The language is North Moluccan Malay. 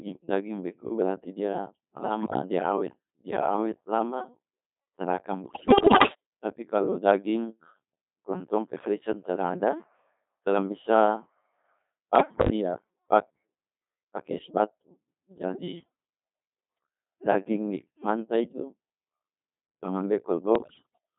daging beku berarti dia lama dia awet dia awet lama tara akang busu tapi kalu daging kong tong pe friser tara ada torang bisa pak pa dia pak pake es batu jadi daging manta itu tong ambe kolbox